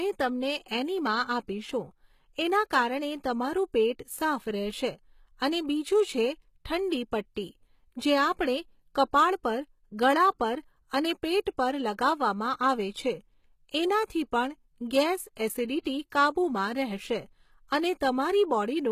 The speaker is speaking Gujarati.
તમને એનીમા આપીશું. એના કારણે તમારું પેટ સાફ રહેશે અને બીજું છે ઠંડી પટ્ટી, જે આપણે કપાળ પર, ગળા પર, અને પેટ પર લગાવવામાં આવે છે એનાથી પણ ગૅસ, ઍસિડિટી કાબુમાં રહેશે અને તમારી બૉડીનું